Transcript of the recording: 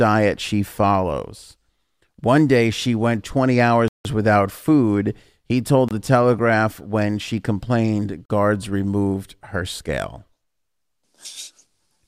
diet she follows. One day she went 20 hours without food. He told the Telegraph when she complained, guards removed her scale.